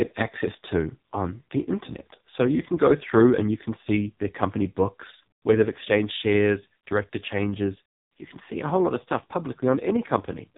get access to on the internet. So you can go through and you can see their company books, where they've exchanged shares, director changes. You can see a whole lot of stuff publicly on any company